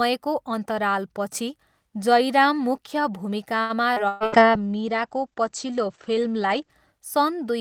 समयको अन्तरालपछि, जयराम मुख्य भूमिकामा रहेका मिराको पछिल्लो फिल्मलाई सन् दुई